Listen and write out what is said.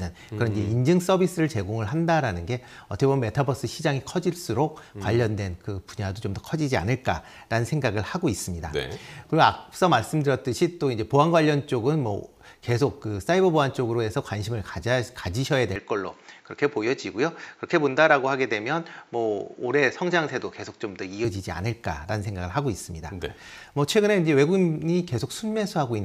그런 이제 음. 인증 서비스를 제공을 한다라는 게 어떻게 보면 메타버스 시장이 커질수록 음. 관련된 그 분야도 좀 더 커지지 않을까라는 생각을 하고 있습니다. 네. 그리고 앞서 말씀드렸듯이 또 이제 보안 관련 쪽은 뭐 계속 그 사이버 보안 쪽으로 해서 관심을 가져, 가지셔야 될 걸로 그렇게 보여지고요. 그렇게 본다라고 하게 되면 뭐 올해 성장세도 계속 좀 더 이어지지 않을까라는 생각을 하고 있습니다. 네. 뭐 최근에 이제 외국인이 계속 순매수하고